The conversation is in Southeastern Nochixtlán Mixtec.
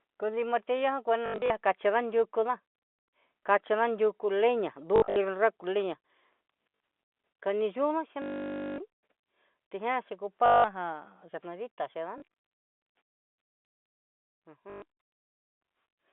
Kodi martillo kutendiá kachí ndandió kutu leña ndu enrá kuleña, kaniyuna xhini tejian chiku pana jan chenaditán chedan uj